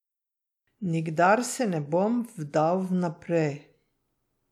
Nikdar se ne bom vdal vnaprej.